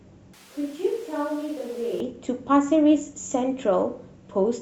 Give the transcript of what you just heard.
could you tell me the way to Pasir Ris Central Post